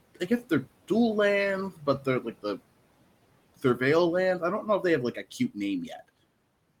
I guess they're dual lands, but they're like the Surveil lands. I don't know if they have like a cute name yet.